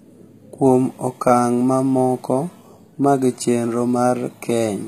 kuom okang’ mamoko mag chenro mar keny.